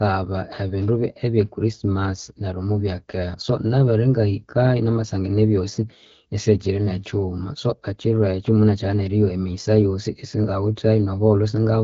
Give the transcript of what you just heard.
ebindu bye ebyechristmass neryu mubyakeha. So nabere ingahikayu namasangana ebyosi isiyikyiri nekyiwuma so ekyiru ekyu munakyama neriyowa emighisa yosi isingawitheyu nobuholho